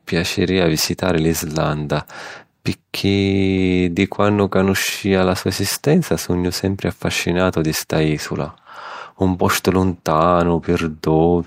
piacirìa visitari l'Islanda pirchì di quannu canuscìa la so esistenza sugnu sempri affascinatu di sta ìsula. Un postu luntanu, pirdutu,